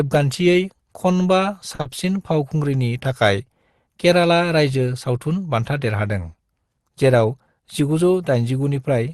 रेबगान्थियै खन्बा साबसिन फावखुंग्रिनि थाखाय केराला रायजो सावथुन बान्था देरहादों, जेराव 1989 निफ्राय